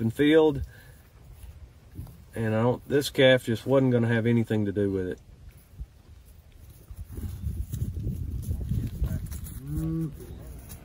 field. And I don't, this calf just wasn't going to have anything to do with it.